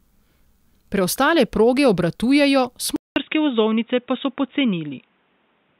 Preostale proge obratujejo, smučarske vozovnice pa so pocenili.